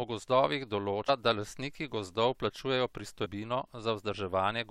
o gozdovih določa, da lastniki gozdov plačujejo pristojbino za vzdrževanje